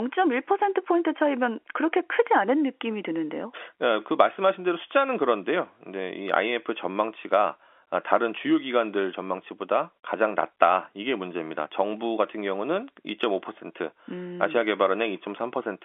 0.1% 포인트 차이면 그렇게 크지 않은 느낌이 드는데요. 네, 그 말씀하신 대로 숫자는 그런데요. 근데 이 IMF 전망치가 아, 다른 주요 기관들 전망치보다 가장 낮다. 이게 문제입니다. 정부 같은 경우는 2.5%, 음. 아시아개발은행 2.3%,